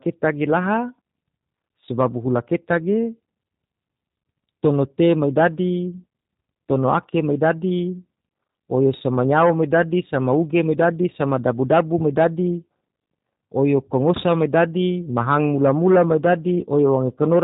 keta ge laha sebab hula keta ge tono te me dadi tono ake me dadi oyo se manyao me dadi, sama uge me dadi, sama dabu dabu me dai oyo kongosa me dadi mahang mula mula me dadi oyo wange konora